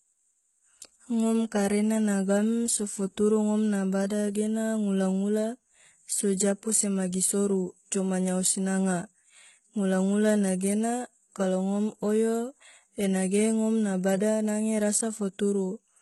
ngom karena na gam so foturu ngom na bada gena ngula-ngula so japu se magi soru coma nyao sinanga, ngula-ngula nagena kalo ngom oyo ena ge ngom na bada nange rasa foturu,